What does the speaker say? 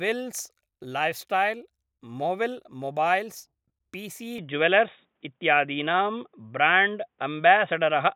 Wills lifestyle, मोविल् mobiles, PC jewellers इत्यादीनां brand एम्बेस्डरः